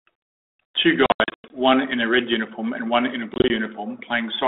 Two guys one in a red uniform and one in a blue uniform playing